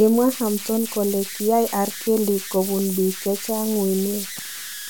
Kimwaa Hampton kole kiyaai R Kelly kobun biik chechang uinweek..